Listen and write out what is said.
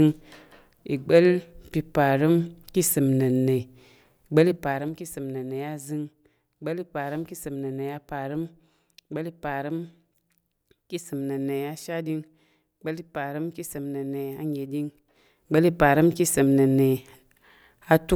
ìgba̱l pa̱ parəm ka̱ ìsəm nənna̱, ìgba̱l pa̱ parəm ka̱ ìsəm nənna̱ azəng, ìgba̱l pa̱ parəm ka̱ ìsəm nənna̱ ashatɗing, ìgba̱l pa̱ parəm ka̱ ìsəm nənna̱ anəɗing, ìgba̱l pa̱ parəm ka̱ ìsəm nənna̱